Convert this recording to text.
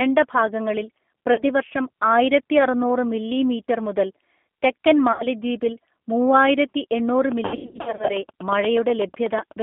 വരണ്ട ഭാഗങ്ങളിൽ പ്രതിവർഷം ആയിരത്തിഅറുനൂറ് മില്ലിമീറ്റർ മുതൽ തെക്കൻ മാലിദ്വീപിൽ മൂവായിരത്തിഎണ്ണൂറ് മില്ലിമീറ്റർ വരെ മഴയുടെ ലഭ്യത